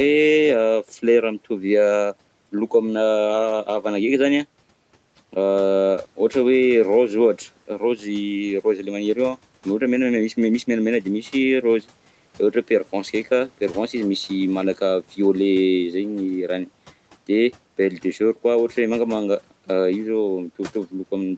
hoe folera mitovy a loko aminà a-avana ndreky zany an, ohatra hoe raozy ohatra, raozy raozy le maniry io an ohatra mena, misy menamena de misy raozy, de ohatra pervenche ndreka, pervenche izy misy malaka violet zay ny rahany, dia belle de jour koa ohatra hoe mangamanga, a io zao mitovitovy loko